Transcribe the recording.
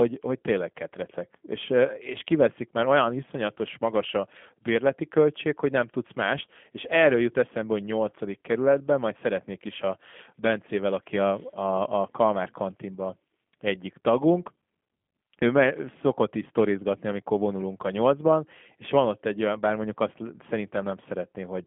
hogy tényleg ketrecek. És, és kiveszik, mert olyan iszonyatos magas a bérleti költség, hogy nem tudsz mást, és erről jut eszembe, hogy 8. kerületben, majd szeretnék is a Bencével, aki a, a, a Kalmár kantinba egyik tagunk, ő me- szokott is sztorizgatni, amikor vonulunk a nyolcban, és van ott egy olyan, bár mondjuk azt szerintem nem szeretné, hogy